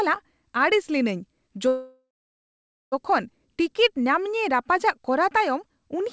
ᱥᱟᱞᱟᱜ ᱟᱹᱲᱤᱥ ᱞᱤᱱᱟᱹᱧ ᱡᱚᱠᱷᱮᱡ ᱚᱵᱚ ᱴᱤᱠᱤᱴ ᱧᱟᱢ ᱱᱤᱭᱮ ᱨᱟᱯᱟᱪᱟᱜ ᱠᱚᱨᱟᱣ ᱛᱟᱭᱚᱢ ᱩᱱᱤ